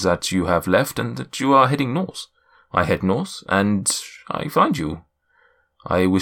that you have left and that you are heading north. I head north and I find you. I wish